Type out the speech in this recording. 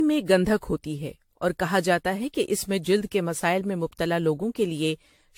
میں گندھک ہوتی ہے اور کہا جاتا ہے کہ اس میں جلد کے مسائل میں مبتلا لوگوں کے لیے